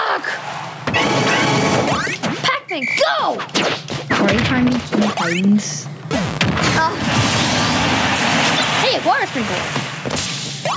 pounds. Oh. Hey, a water sprinkler.